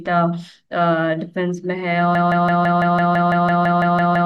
defence में है और